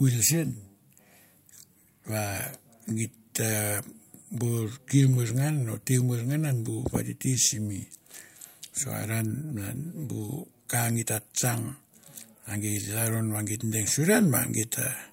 kwil sen va git tar bor kir moerngan a ter moer ngan an bu ba titir simi sua ran malan bu ka gi ta tsang a gi lalron va gi ta deng suri an ma gi ta